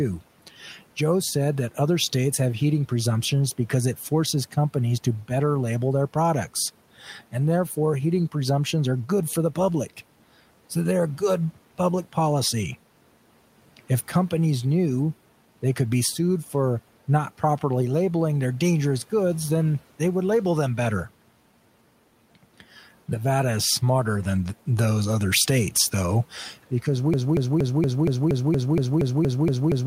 too. Joe said that other states have heeding presumptions because it forces companies to better label their products, and therefore heeding presumptions are good for the public so they're a good public policy. If companies knew they could be sued for not properly labeling their dangerous goods, then they would label them better. Nevada is smarter than th- those other states, though, because we